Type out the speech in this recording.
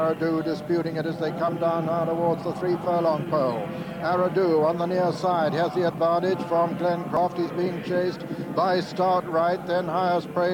Aradu disputing it as they come down now towards the three furlong pole. Aradu on the near side has the advantage from Glencroft. He's being chased by Start right, then highest praise